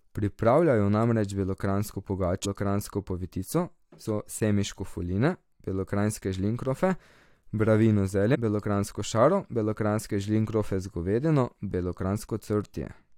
Pripravljajo namreč belokranjsko pogačo, belokranjsko povitico, semiško fuline, belokranjske žlinkrofe, bravino z zeljem, belokranjsko šaro, belokranjske žlinkrofe z govedino, belokranjsko cvrtje...